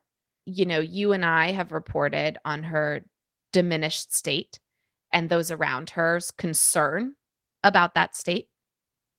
You know, you and I have reported on her diminished state and those around her's concern about that state.